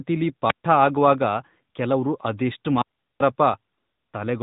ತರಗತಿಲಿ ಆಗ್ವಾಗ ಕೆಲವ್ರು ಅದೆಷ್ಟ್ ಮಾತಾಡ್ತಾರಪ್ಪ, ತಲೆಗೊಳ್ಳೆ